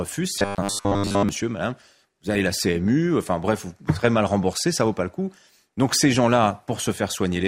refusent certains soins en disant, monsieur, madame, vous avez la CMU, enfin bref, vous êtes très mal remboursé, ça vaut pas le coup. Donc ces gens-là, pour se faire soigner les